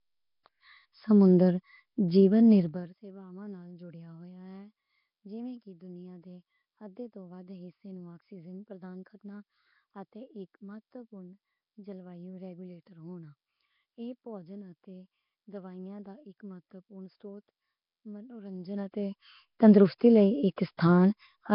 سمندر جیون نربھر سیواؤں نال جڑیا ہويا ہے۔ جوڑے کی دُنیا دے ادھے توں ودھ حصے نوں اکسیجن پردان کرنا اَتے اک مہتوپون جل وائی ریگولیٹر ہوݨا۔ اے بھوجن اَتے دوائیاں دا اک مہتوپون سروت، من آنند اَتے تندرستی لئی اک ستھان